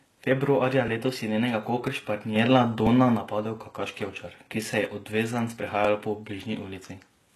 Februarja letos je njenega kokeršpanjela Dona napadel kavkaški ovčar, ki se je odvezan sprehajal po bližnji ulici.